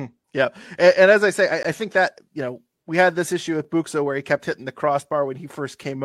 Yeah, and, and, as I say, I, I, think that you know we had this issue with Buxo where he kept hitting the crossbar when he first came